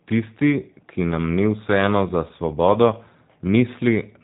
Tisti, ki nam ni vseeno za svobodo misli,